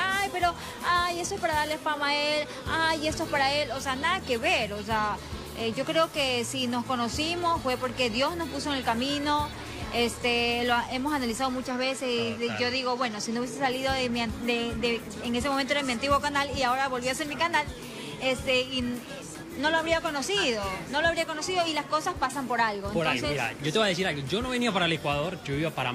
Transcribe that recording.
ay, pero, ay, eso es para darle fama a él, ay, esto es para él. O sea, nada que ver. O sea, eh, yo creo que si nos conocimos fue porque Dios nos puso en el camino. Este, lo hemos analizado muchas veces y yo digo, bueno, si no hubiese salido de, en ese momento era mi antiguo canal y ahora volvió a ser mi canal, este, no lo habría conocido, no lo habría conocido y las cosas pasan por algo. Por algo, mira, yo te voy a decir algo, yo no venía para el Ecuador, yo iba para